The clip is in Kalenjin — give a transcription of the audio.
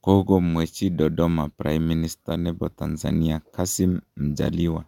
kokomwechi Dodoma prime minister ne bo Tanzania Kassim Majaliwa